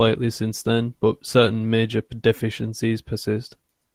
slightly since then, but certain major deficiencies persist.